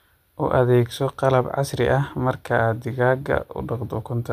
U adeegso qalab casri ah marka aad digaagga u dhaqdo ukunta.